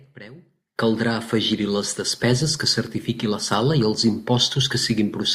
preu, caldrà afegir-hi les despeses que certifiqui la sala i els impostos que siguin